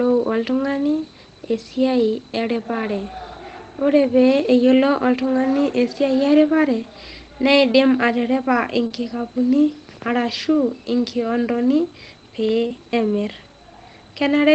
oltung'ani esiai eripare, ore pee eyiolou oltung'ani esiai eripare neidim atiripa inkikapuni arashu inkiondoni pee emir. Kenare